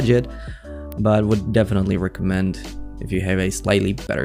budget, but would definitely recommend if you have a slightly better